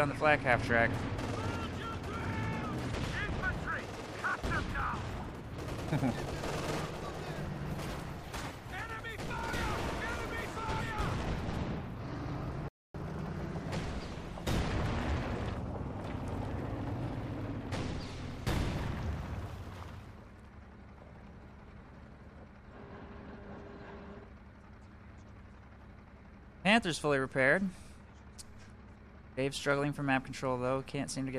on the flak half track. Panther's fully repaired. Dave's struggling for map control, though. Can't seem to get